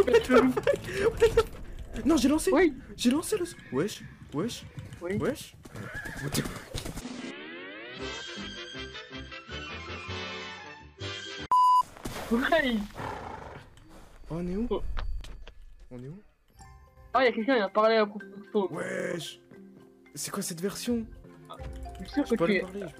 plus non, j'ai lancé oui. J'ai lancé le son Wesh Wesh oui. Wesh Ouais oh, On est où oh. On est où Ah, y'a quelqu'un, il a parlé à propos de Wesh C'est quoi cette version je peux pas lui parler, je peux